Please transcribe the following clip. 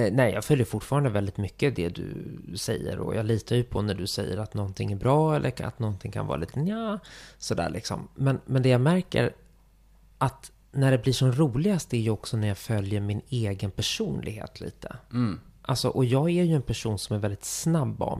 nej, jag följer fortfarande väldigt mycket det du säger och jag litar ju på när du säger att någonting är bra eller att någonting kan vara lite nja, sådär liksom. Men, men det jag märker att när det blir som roligast är ju också när jag följer min egen personlighet lite. Mm. Alltså, och jag är ju en person som är väldigt snabb av